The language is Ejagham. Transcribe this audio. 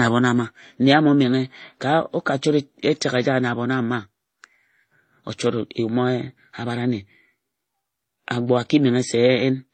ama. O ka chot etek eja na abhon ama o chot eyum abhare ane Agbo a ki menghe se ee